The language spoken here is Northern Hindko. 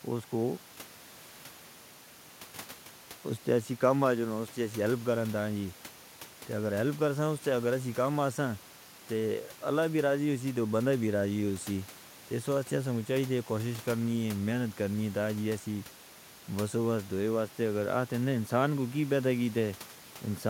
اس کو اس طرح سے کام آجو نا اس طرح سے ہلپ کرندہ ہیں جی اگر ہلپ کرساں اس طرح سے اگر اسی کام آساں تو اللہ بھی رازی ہو سی تو بندہ بھی رازی ہو سی۔ اس واسطے اساں کو چاہیے دی کوشش کرنی ہے محنت کرنی ہے تاں جی اسی وسوس دوئے واسطے اگر آتے ہیں انسان کو کیا پیدا کیتے